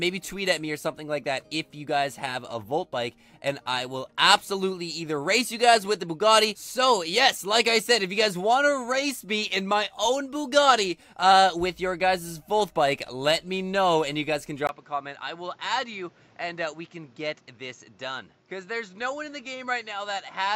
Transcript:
maybe tweet at me or something like that if you guys have a Volt bike, and I will absolutely either race you guys with the Bugatti. So yes, like I said, if you guys want to race me in my own Bugatti uh, with your guys' Volt bike, let me know, and you guys can drop a comment. I will add you, and uh, we can get this done. Because there's no one in the game right now that has